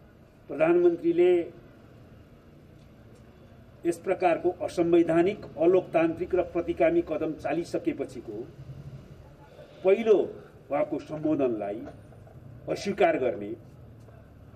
प्रधानमन्त्रीले यस प्रकारको असंवैधानिक अलोकतान्त्रिक र प्रतिकामी कदम चालिसकेपछिको पहिलो उहाँको सम्बोधनलाई अस्वीकार गर्ने